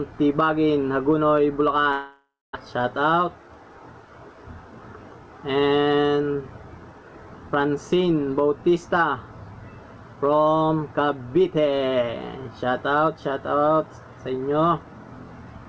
Tibagin, Hagunoy, Bulacan. Shoutout. And Francine Bautista from Cavite. Shout out, shout out sa inyo.